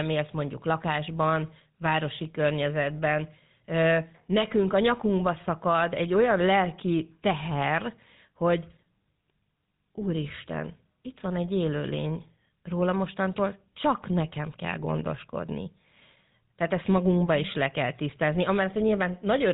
élt mondjuk lakásban, városi környezetben. Nekünk a nyakunkba szakad egy olyan lelki teher, hogy úristen, itt van egy élőlény, róla mostantól csak nekem kell gondoskodni. Tehát ezt magunkba is le kell tisztázni. Amellett, hogy nyilván nagy